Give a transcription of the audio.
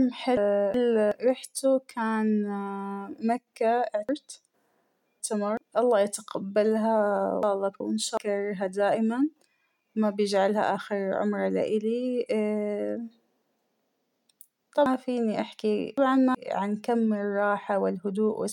محل رحته كان اا- مكة أعتمرت الله يتقبلها وإن شاء الله بكررها دائماً، ما بيجعلها آخر عمرة لإلى ، اا- طبعاً ما فينى أحكى عن كم مرة حول الهدوء